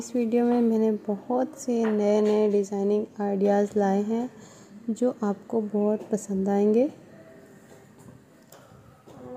इस वीडियो में मैंने बहुत से नए नए डिज़ाइनिंग आइडियाज़ लाए हैं जो आपको बहुत पसंद आएंगे